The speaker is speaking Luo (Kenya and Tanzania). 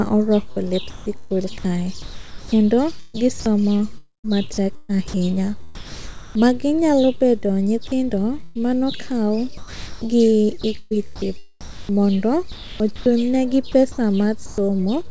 orwako lep sikul kae. Kendo gi somo matek ahinya. Magi nyalo bedo nyithindo mane akaw gi Equity mondo ochulnegi pesa mar somo